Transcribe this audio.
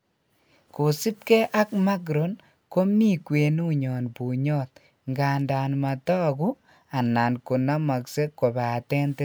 Kosipke ak Macron komii kwenunyon bunyot ngadan matoku anan konamakse kobaten